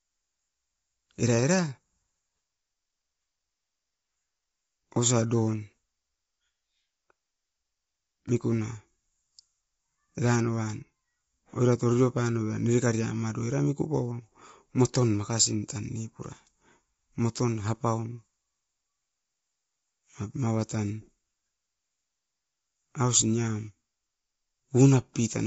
era era osa don mikuna pura pam moton makasi puran, moton, apaun mava tan aus, unapitan.